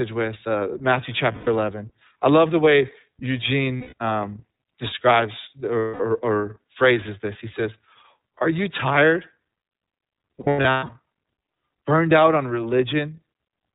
with uh, Matthew chapter 11. I love the way Eugene um, describes or, or, or phrases this. He says, Are you tired, worn out, burned out on religion,